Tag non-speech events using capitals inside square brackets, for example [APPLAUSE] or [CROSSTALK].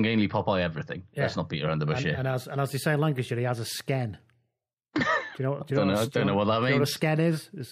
ungainly Popeye everything. Yeah. Let's not beat around the bush and, here. And as, and as they say in Lancashire, he has a scan. [LAUGHS] Do you know what? Do you not know, what, don't know what that means. You know what a scan is? It's